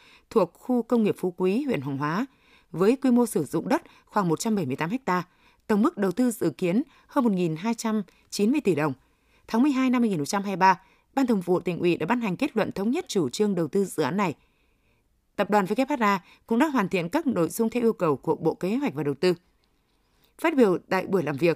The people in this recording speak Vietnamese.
thuộc khu công nghiệp Phú Quý, huyện Hoàng Hóa với quy mô sử dụng đất khoảng 178 ha, tổng mức đầu tư dự kiến hơn 1.290 tỷ đồng. Tháng 12 năm 2023, Ban Thường vụ tỉnh ủy đã ban hành kết luận thống nhất chủ trương đầu tư dự án này. Tập đoàn VKPA cũng đã hoàn thiện các nội dung theo yêu cầu của Bộ Kế hoạch và Đầu tư. Phát biểu tại buổi làm việc,